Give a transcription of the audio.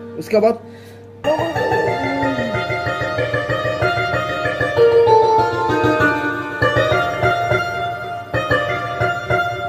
उसके बाद